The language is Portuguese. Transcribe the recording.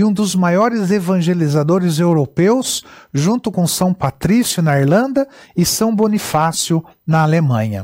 um dos maiores evangelizadores europeus, junto com São Patrício na Irlanda e São Bonifácio na Alemanha.